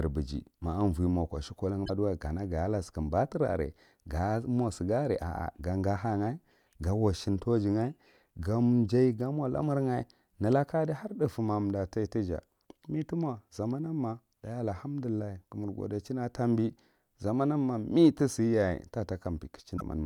ɓegi ma anvoye moko shikolga a duwai kana ga lasikum ɓattry are ga mo siga are a a gan han a ga washing tourge a gan jay ga mo lamar a nelaka adi har thufoma umda tai tija une t imo zaannan ma dachi alhamdullah ka mur godiching a ka taɓi zaman ma me tisi yaye latah kampekkuching zaman